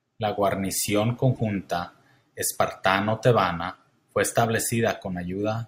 La guarnición conjunta espartano-tebana fue establecida con ayuda